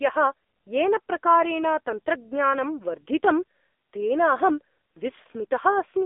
येन प्रकारेण तन्त्रज्ञानं वर्धितं तेन अहं विस्मितः अस्मि।